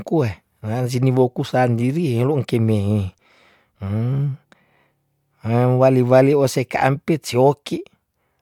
esini woku sandirie long kimehe "heh" wali wali ose kaampit sioki